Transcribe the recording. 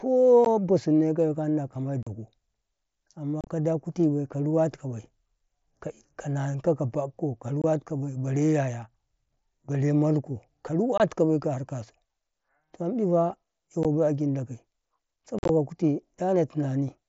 ko busun ne kana kani kamai dagu, amma kada kutibai ka ruwaitika bai bare yaya bare maiko, karuwasukabai agi ndage, saboka kuti yana tunani